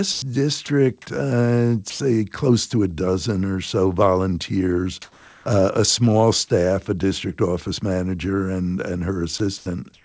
this district, uh, say close to a dozen or so volunteers, uh, a small staff, a district office manager, and, and her assistant.